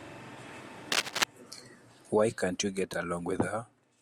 Why can't you get along with her?